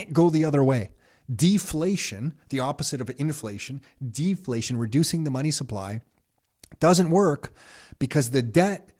go the other way. Deflation, the opposite of inflation, deflation, reducing the money supply, doesn't work because the debt